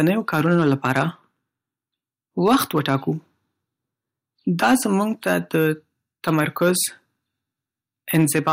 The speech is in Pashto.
ورځنیو کارونو لپاره وخت وټاکو، دا موږ ته تمرکز، انضباط